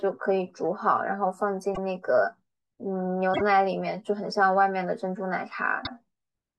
就可以煮好，然后放进那个嗯牛奶里面，就很像外面的珍珠奶茶。